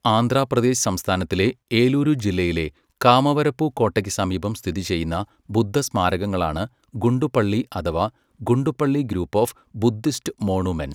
ആന്ധ്രാപ്രദേശ് സംസ്ഥാനത്തിലെ ഏലൂരു ജില്ലയിലെ കാമവരപുകോട്ടയ്ക്ക് സമീപം സ്ഥിതി ചെയ്യുന്ന ബുദ്ധസ്മാരകങ്ങളാണ് ഗുണ്ടുപള്ളി അഥവാ Guntupalli group of Buddhist monuments.